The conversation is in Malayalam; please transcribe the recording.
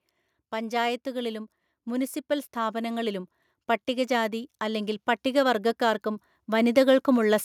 പഞ്ചായത്തുകളിലും മുനിസിപ്പൽ സ്ഥാപനങ്ങളിലും പട്ടികജാതി അല്ലെങ്കിൽ പട്ടികവർഗ്ഗക്കാര്‍ക്കും വനിതകൾക്കുമുള്ള